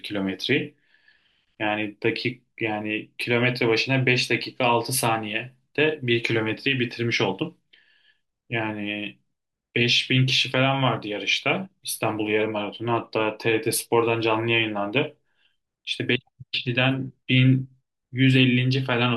kilometreyi. Yani dakik yani kilometre başına 5 dakika 6 saniyede bir kilometreyi bitirmiş oldum. Yani 5000 kişi falan vardı yarışta. İstanbul Yarım Maratonu hatta TRT Spor'dan canlı yayınlandı. İşte beş bin kişiden 1150. falan